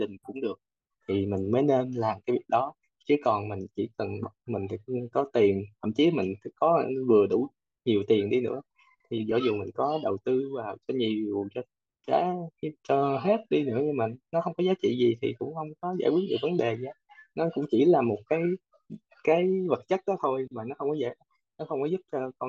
đình cũng được thì mình mới nên làm cái việc đó chứ còn mình chỉ cần mình thì có tiền thậm chí mình thì có vừa đủ nhiều tiền đi nữa thì dẫu dù mình có đầu tư vào cho nhiều cho đã cho hết đi nữa nhưng mà nó không có giá trị gì thì cũng không có giải quyết được vấn đề gì hết. nó cũng chỉ là một cái cái vật chất đó thôi mà nó không có giải nó không có giúp cho con